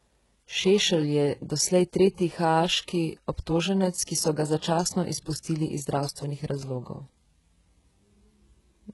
Šešelj je doslej tretji haaški obtoženec, ki so ga začasno izpustili iz zdravstvenih razlogov.